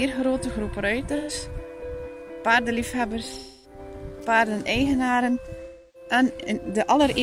grote groep ruiters, paardenliefhebbers, paardeneigenaren en in de allereerste